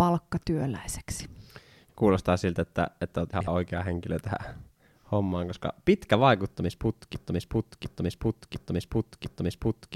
palkkatyöläiseksi kuulostaa siltä, että, että olet ihan oikea henkilö tähän hommaan, koska pitkä vaikuttamisputki,